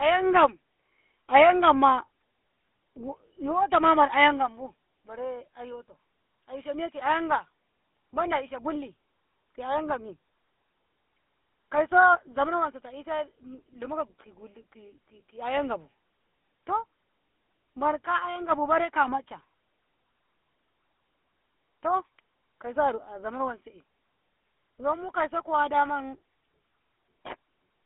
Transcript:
ayamgam- ayamgam ma yotoma mara a yamgam bu bare a yoto a ishe miya ki ayanga maɗ a ishe ƙulli ki ayamgami kauso zamno wanse ta ishe luma ki- ki- gurj ga ayangam bu to marka ayangabu bare ka macca to kauso a zaman wanse zomu kauso kuwa daman.